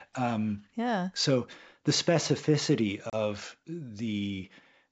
Um, yeah. So the specificity of the